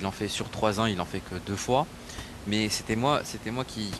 en fait sur trois ans, il en fait que deux fois. Mais c'était moi, c'était moi qui,